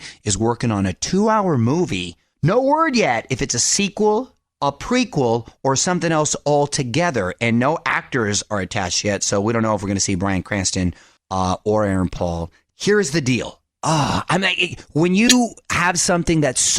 is working on a two hour movie. No word yet if it's a sequel, a prequel, or something else altogether. And no actors are attached yet. So we don't know if we're going to see Bryan Cranston uh, or Aaron Paul. Here's the deal. Ah, I mean, when you have something that's so